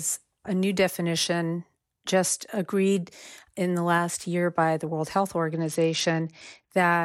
a new definition just agreed in the last year by the World Health Organization that